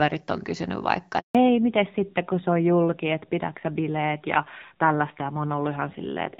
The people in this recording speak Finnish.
kaverit on kysynyt vaikka, hei, miten sitten, kun se on julki, että pidäksä bileet ja tällaista ja mä oon ollut ihan silleen, että